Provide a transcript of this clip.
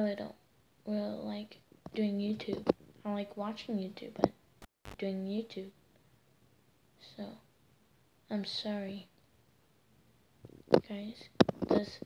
really don't really like doing YouTube. I like watching YouTube, but doing YouTube. So I'm sorry. Guys, this